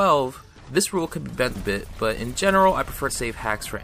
12, this rule could be bent bit, but in general I prefer save hacks for